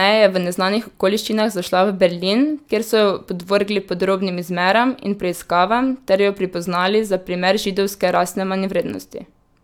je v neznanih okoliščinah zašla v Berlin, kjer so jo podvrgli podrobnim izmeram in preiskavam ter jo pripoznali za primer židovske rasne manjvrednosti.